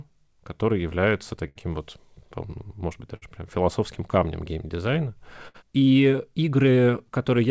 который является таким вот может быть, даже прям философским камнем геймдизайна. И игры, которые